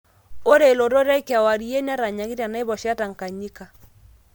Ore lotot ekewarie netanyaki tenaiposha e Tanganyika.